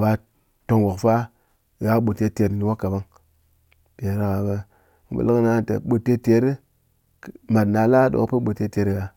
ɓa tong wok fa gha ɓut terter dɨn wok ka ɓang, mpiɗáɗaka ɓe mun po le kɨni a té ɓut terter, mat na la ɗo kɨ pén but terter gha,